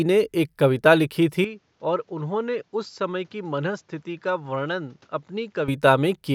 ने एक कविता लिखी थी और उन्होंने उस समय की मनःस्थिति का वर्णन अपनी कविता में